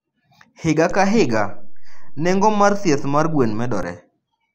Higa ka higa, nengo mar thieth mar gwen medore.